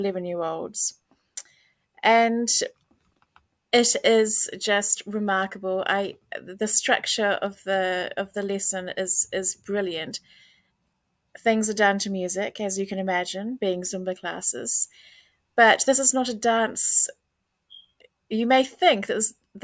11 year olds. And it is just remarkable. I the structure of the of the lesson is is brilliant. Things are done to music, as you can imagine, being Zumba classes. But this is not a dance. You may think that this,